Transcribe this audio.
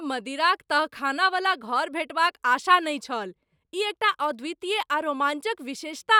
मदिराक तहखानावला घर भेटबाक आशा नहि छल, ई एकटा अद्वितीय आ रोमाञ्चक विशेषता